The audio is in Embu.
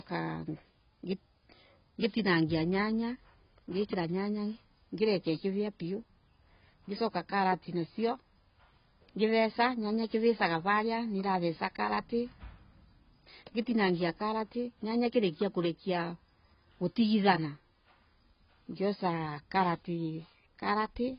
ngitina nyanya. ngireka ikivia piu. ngicoka karati nacio. ngitheca. nyanya ikivicaga varia niratheca karati. Ngitinangia karati. nyanya ikirikia kurikia kutigithana. ngioca karati